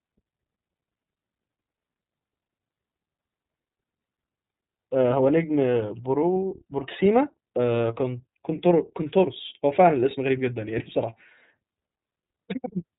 آه، هو نجم برو بروكسيما آه، كون- كونتور كونتورس هو فعلا الاسم غريب جدا يعني بصراحة